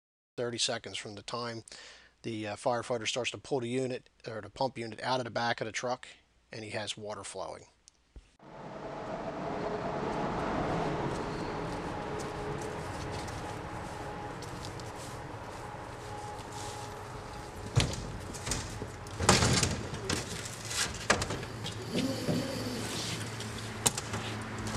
minute 30 seconds from the time the uh, firefighter starts to pull the unit or the pump unit out of the back of the truck and he has water flowing.